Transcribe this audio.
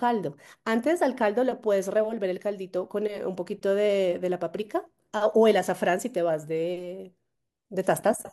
caldo. Antes al caldo le puedes revolver el caldito con eh, un poquito de, de la paprika ah, o el azafrán si te vas de, de tastas.